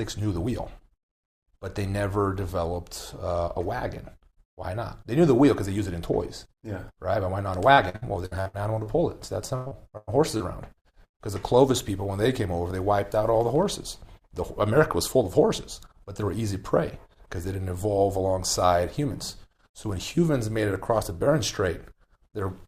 knew the wheel, but they never developed uh, a wagon why not? They knew the wheel because they use it in toys. Yeah. Right? But why not a wagon? Well, they don't have an animal to pull it. It's that simple. There are no horses around. Because the Clovis people, when they came over, they wiped out all the horses. The, America was full of horses, but they were easy prey because they didn't evolve alongside humans. So when humans made it across the Bering Strait, their